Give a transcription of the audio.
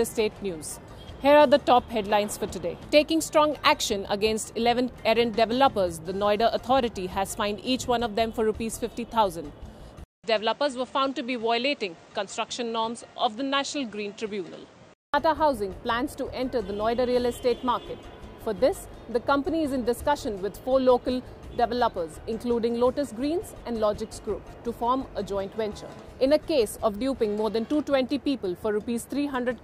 estate news. Here are the top headlines for today. Taking strong action against 11 errant developers, the Noida authority has fined each one of them for rupees 50,000. These developers were found to be violating construction norms of the National Green Tribunal. Tata Housing plans to enter the Noida real estate market. For this, the company is in discussion with four local developers, including Lotus Greens and Logix Group, to form a joint venture. In a case of duping more than 220 people for rupees 300